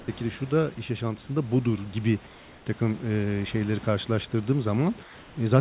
de şu da iş yaşantısında budur gibi bir takım e, şeyleri karşılaştırdığım zaman e,